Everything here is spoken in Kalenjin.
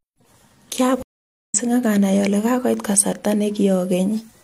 Kiabwat mising akanai ale kakoit kasarta ne kiokenyi